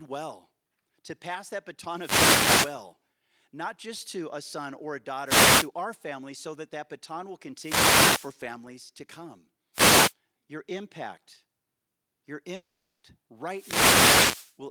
well, to pass that baton of faith well, not just to a son or a daughter, but to our family so that that baton will continue for families to come. Your impact, your right now will